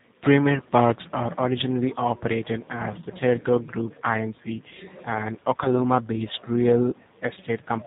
Premier Parks originally operated as the Tierco Group, Inc., an Oklahoma-based real estate company.